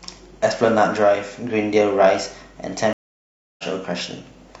Esplanade Drive Greendale Rise and Tampines Industrial Crescent